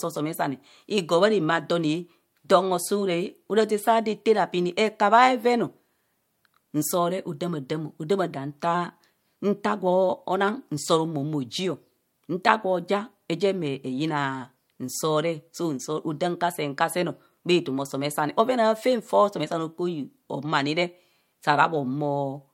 somesane. igo ma ramadana. don hosuree a. hobhoraza kwa dear taa rapin a nta nta gwo nang nsoo mo. humo oji nta gwo ja eje ma yina nsoo ree nsoro. nsoro adaam kasen kasen bhe etoma osomesane. bhoren foo osomesane soo kubo uu humo amore soo khodamiamo mo